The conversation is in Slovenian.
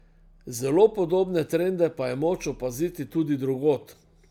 Zelo podobne trende pa je moč opaziti tudi drugod.